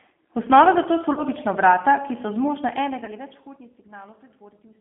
Osnova za to so logična vrata, ki so zmožna enega ali več vhodnih signalov pretvoriti v